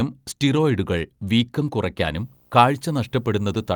സ്റ്റിറോയിഡുകൾ വീക്കം കുറയ്ക്കാനും, കാഴ്ച നഷ്ടപ്പെടുന്നത് തടയാനും